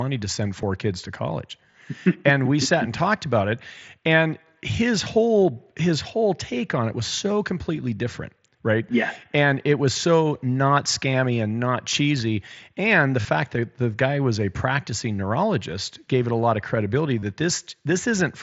money to send four kids to college." and we sat and talked about it, and his whole his whole take on it was so completely different right? Yeah. And it was so not scammy and not cheesy. And the fact that the guy was a practicing neurologist gave it a lot of credibility that this this isn't